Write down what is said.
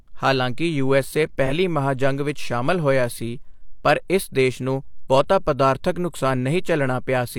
ਹਾਲਾਂਕਿ ਯੂ.ਐਸ.ਏ. ਪਹਿਲੀ ਮਹਾਂ ਜੰਗ ਵਿਚ ਸ਼ਾਮਲ ਹੋਇਆ ਸੀ ਪਰ ਇਸ ਦੇਸ਼ ਨੂੰ ਬਹੁਤਾ ਪਦਾਰਥਕ ਨੁਕਸਾਨ ਨਹੀਂ ਝੱਲਣਾ ਪਿਆ